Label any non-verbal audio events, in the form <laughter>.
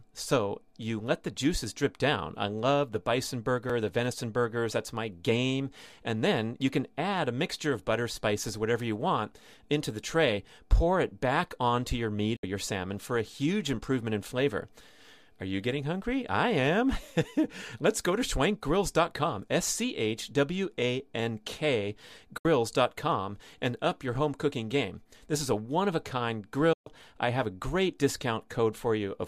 so you let the juices drip down. I love the bison burger, the venison burgers, that's my game. And then you can add a mixture of butter, spices, whatever you want into the tray, pour it back onto your meat your salmon for a huge improvement in flavor. Are you getting hungry? I am. <laughs> Let's go to schwankgrills.com, S C H W A N K grills.com, and up your home cooking game. This is a one of a kind grill. I have a great discount code for you, of